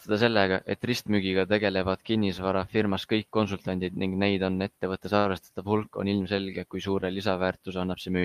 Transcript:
sellega, et ristmüügiga tegelevad kinnisvara firmas kõik konsultandid ning neid on ettevõttes arvestatav hulk, on ilmselge kui suure lisaväärtuse annab see